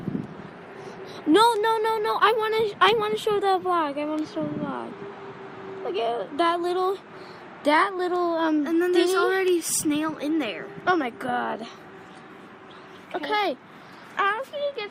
No, no, no, no. I want to I want to show the vlog. I want to show the vlog. Look at that little that little um And then there's thing. already a snail in there. Oh my god. Okay. okay. I'm going to get